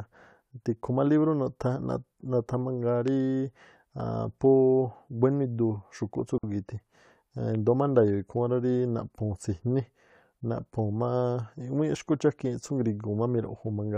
tikhu má librú nutháán naꞌthá mangaa ríí aan púú buénú iduu xu̱kúꞌ tsúgi̱ ithi, indóó má nda̱yo̱o̱ ikhúún rá rí naꞌphuu̱n tsijní, naꞌphuu̱n má i̱ꞌwíínꞌ xkú chákiin tsú ngriguu̱n má miruꞌjun mangaa,